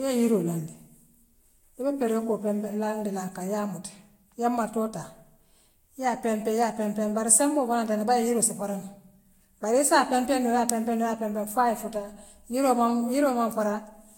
yee yiroo landi ibe peregoo pempeŋ landila akaŋ yaa muta ye martoo taa yaa pempeŋ yaa pempeŋ bare semboo fanaŋ kela baa yiiroo si faranaŋ bare issaa pempeŋ doroŋ a pempeŋ doroŋ a pempeŋ foo aye futa yiiroo man yiiroo man fara